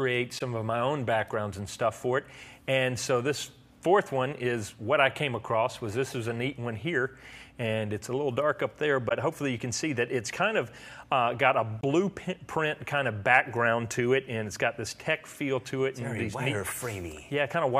create some of my own backgrounds and stuff for it. And so this fourth one is what I came across was this is a neat one here and it's a little dark up there, but hopefully you can see that it's kind of uh, got a blueprint kind of background to it, and it's got this tech feel to it. It's and very wireframey. Yeah, kind of